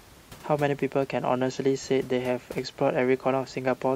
how many people can honestly say they have explored every corner of Singapore